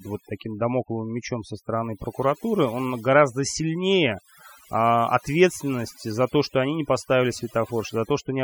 вот таким домокловым мечом со стороны прокуратуры, он гораздо сильнее а, ответственности за то, что они не поставили светофор, за то, что не